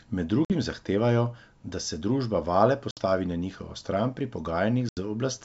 Med drugim zahtevajo, da se družba Vale postavi na njihovo stran pri pogajanjih z oblastmi.